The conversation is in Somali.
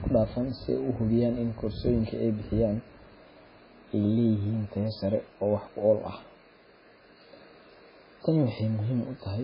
dhafan si ay u hubiyaan in koorsooyinka ay bixiyaan ay leeyihiin tayo sare oo wax-ku-ool ah. Tani waxay muhiim u tahay